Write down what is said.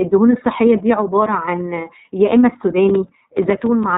الدهون الصحيه دي عباره عن يا اما السوداني زيتون مع